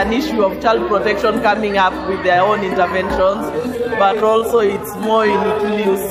an issue of child protection coming up with their own interventions, but also it's more inclusive.